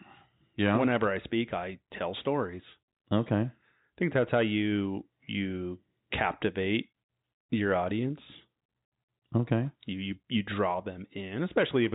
Yeah. Whenever I speak, I tell stories. Okay. I think that's how you you captivate your audience. Okay. You you you draw them in, especially if